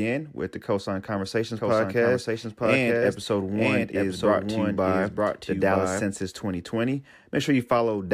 again with the Cosign Conversations podcast. And episode one is brought to you by the Dallas Census 2020. Make sure you follow